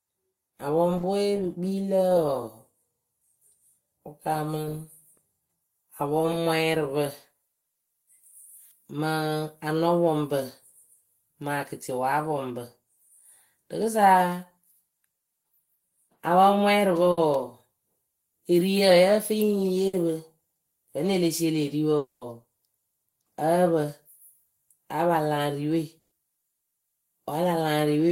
Apɔŋpɨwe pɨ kpii lǝ wɔɔ, pɨ kaamɨ apɔŋmwɛɛrɨpǝ mɨ anɔpɔŋpǝ mɨ akɩtɩwaapɔŋpǝ, rɨkɨsa, apɔŋmwɛɛrɨpǝ wɔɔ, eriyǝ ǝ yǝ́ǝ fɨ yɨ ŋ yee pɨ. Vǝ́nɨŋ e le sie lë riwǝ ǝ́ǝ pǝ áa pa laŋ riwe. Wǝ́ a la laŋ riwe